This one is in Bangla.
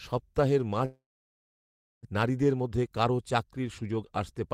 সপ্তাহের নারীদের মধ্যে কারও চাকরির সুযোগ আসতে